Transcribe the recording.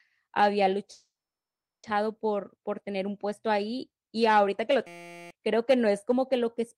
había luchado por, por tener un puesto ahí y ahorita que lo creo que no es como que lo que